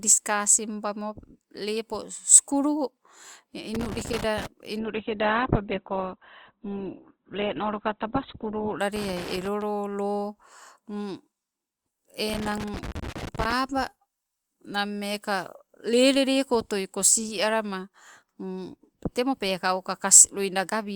diskasimbamo lepo skulu, inulikeda, likeda apabeko lenoloka taba skululaleai elolo loo eng, paba nammeka lele leko otoi kosi alama temo pekauka kas loida